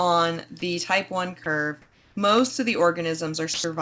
on the type 1 curve, most of the organisms are